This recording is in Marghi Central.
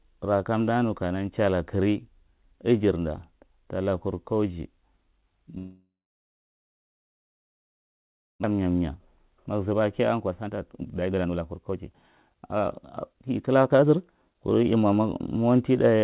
rakada nuka chila kiri igir talaku kanji, tam yanye ma ga zuba kiya a kuw da ji gutia nujakur kanji iclaka azir kuru imo mowanti th’a ye